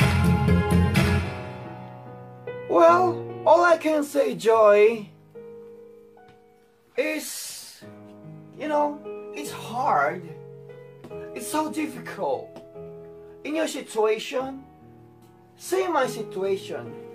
say joy is, you know, it's hard. It's so difficult. In your situation, say my situation,